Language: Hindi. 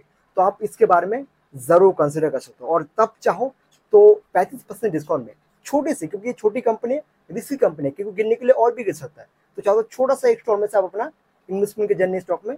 तो आप इसके बारे में ज़रूर कंसिडर कर सकते हो और तब चाहो तो पैंतीस परसेंट डिस्काउंट में छोटी से क्योंकि ये छोटी कंपनी है रिस्की कंपनी है क्योंकि गिरने के लिए और भी गिर सकता है तो चाहो तो छोटा सा एक स्टॉल में से आप अपना इन्वेस्टमेंट के जर्नी स्टॉक में